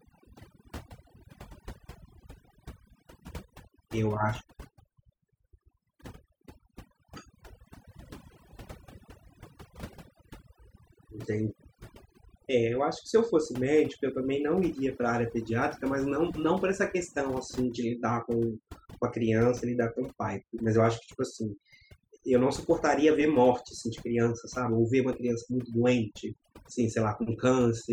Eu acho, entende? É, eu acho que se eu fosse médico, eu também não iria para a área pediátrica, mas não, não para essa questão, assim, de lidar com, com a criança, lidar com o pai. Mas eu acho que, tipo assim, eu não suportaria ver morte assim, de criança, sabe? Ou ver uma criança muito doente, assim, sei lá, com câncer,